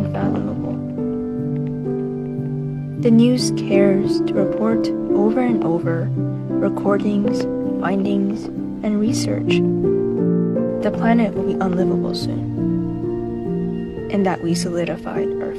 unfathomable. The news cares to report over and over recordings, findings, and research. The planet will be unlivable soon and that we solidified our